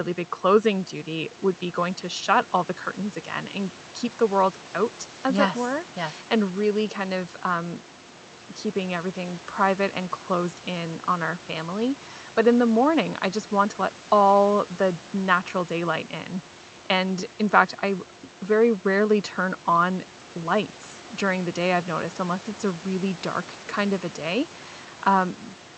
really big closing duty would be going to shut all the curtains again and keep the world out, as yes, it were. Yes. And really kind of um, keeping everything private and closed in on our family. But in the morning, I just want to let all the natural daylight in. And in fact, I very rarely turn on lights during the day, I've noticed, unless it's a really dark kind of a day. Um,